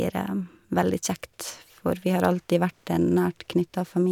veldig kjekt, for vi har alltid vært en nært knytta